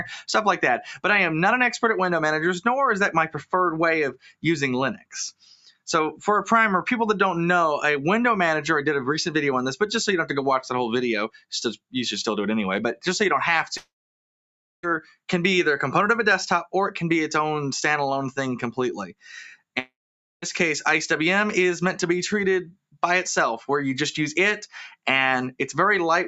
stuff like that. But I am not an expert at window managers, nor is that my preferred way of using Linux. So for a primer, people that don't know, a window manager, I did a recent video on this, but just so you don't have to go watch that whole video, you should still do it anyway, but just so you don't have to, manager can be either a component of a desktop or it can be its own standalone thing completely. this case, IceWM is meant to be treated by itself, where you just use it, and it's very